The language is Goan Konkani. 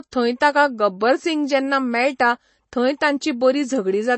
थंय ताका गब्बर सिंग जेन्ना मेळटा थंय तांची बरी झगडी